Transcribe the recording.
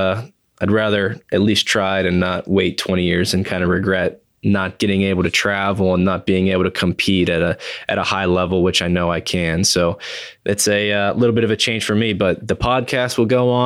uh, I'd rather at least try it and not wait 20 years and kind of regret not getting able to travel and not being able to compete at a at a high level, which I know I can. So it's a uh, little bit of a change for me, but the podcast will go